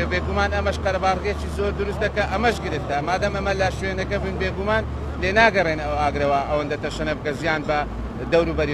بێگومان ئەمەش قەربارغێکی زۆر دروست دەکە ئەمەش گرفتە مادەم ئەمە لا شوێنەکە بن بێگومان لێ ناگەڕێن ئەو ئاگرەوە ئەوەندە تەشەنە بکە زیان بە دەوروبەری